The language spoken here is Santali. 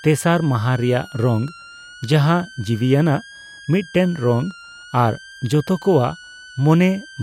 ᱛᱮᱥᱟᱨ ᱢᱟᱦᱟ ᱨᱮᱭᱟᱜ ᱨᱚᱝ, ᱡᱟᱦᱟᱸ ᱡᱤᱣᱤᱭᱟᱱᱟᱜ ᱢᱤᱫᱴᱮᱱ ᱨᱚᱝ ᱟᱨ ᱡᱚᱛᱚ ᱠᱚᱣᱟᱜ ᱢᱚᱱᱮᱭ